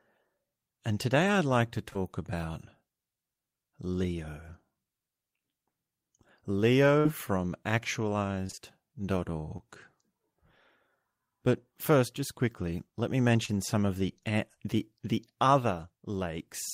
and today I'd like to talk about Leo. Leo from actualized.org. But first, just quickly, let me mention some of the, the, the other lakes